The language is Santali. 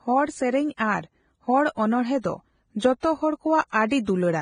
ᱦᱚᱲᱥᱮᱨᱮᱧ ᱟᱨ ᱦᱚᱲ ᱚᱱᱚᱬᱦᱮᱸ ᱫᱚ ᱡᱚᱛᱚ ᱦᱚᱲ ᱠᱚᱣᱟᱜ ᱟᱹᱰᱤ ᱫᱩᱞᱟᱹᱲᱟᱱ